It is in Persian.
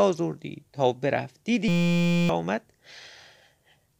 بیازردی تا برفت دیدی آمد